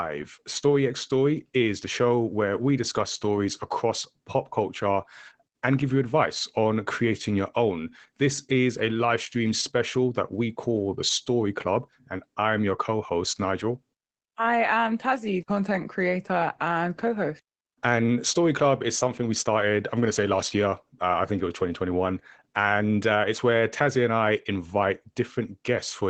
Story X Story is the show where we discuss stories across pop culture and give you advice on creating your own. This is a live stream special that we call the Story Club, and I'm your co host, Nigel. I am Tazzy, content creator and co host. And Story Club is something we started, I'm going to say last year, uh, I think it was 2021. And uh, it's where Tazzy and I invite different guests for